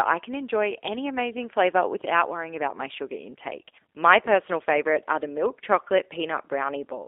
I can enjoy any amazing flavor without worrying about my sugar intake. My personal favorite are the milk chocolate peanut brownie